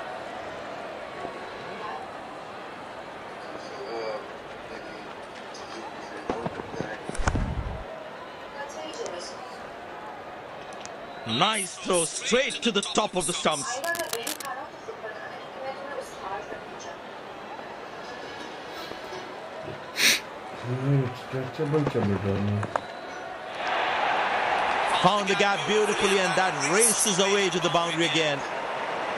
Nice throw straight to the top of the stumps. Hmm, Found the gap beautifully, and that races away to the boundary again.